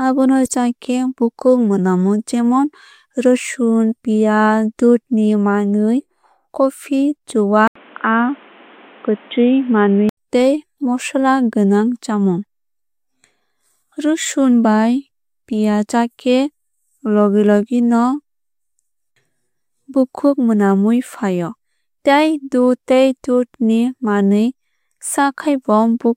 abono chakhe bukhuk munamu jemon rosun piyaj dudh ni manwui coffee chuwak aa kwtui manwui tei mosola gwnang chamung. Rosun bai piyaj chakhe logi logino bukhuk mwnamwui fai o tei dudh tei dudh ni manwui chakhai bo